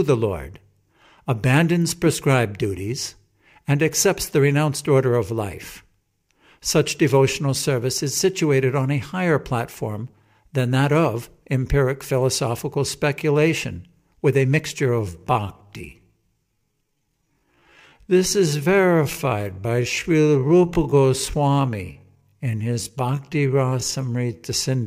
the Lord, abandons prescribed duties, and accepts the renounced order of life. Such devotional service is situated on a higher platform than that of empiric philosophical speculation with a mixture of bhakti. This is verified by Srila Rupa Goswami in his Bhakti Rasamrita Sindhu